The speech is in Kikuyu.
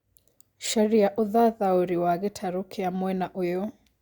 Caria ũthathaũri wa gĩtarũ Kĩa mwena ũyũ